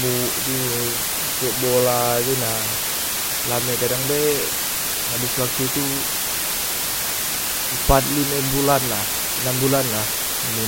tumuk tu ye, sebesok bola tuna, lame kadang be ngabes waktu tu empat lime bulan la, enam bulan la minimal